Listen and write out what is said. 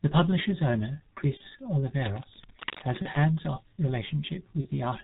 The publisher's owner, Chris Oliveros, has hands-off relationship with the